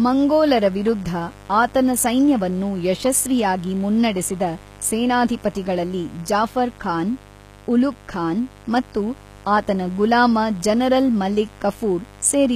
ಮಂಗೋಲರ ವಿರುದ್ಧ ಆತನ ಸೈನ್ಯವನ್ನು ಯಶಸ್ವಿಯಾಗಿ ಮುನ್ನಡೆಸಿದ ಸೇನಾಧಿಪತಿಗಳಲ್ಲಿ ಜಾಫರ್ ಖಾನ್, ಉಲುಗ್ ಖಾನ್ ಮತ್ತು ಆತನ ಗುಲಾಮ-ಜನರಲ್ ಮಲಿಕ್ ಕಾಫೂರ್